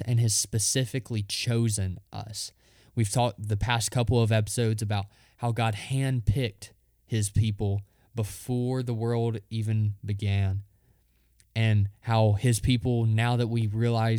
and has specifically chosen us. We've talked the past couple of episodes about how God handpicked his people before the world even began and how his people now that we realize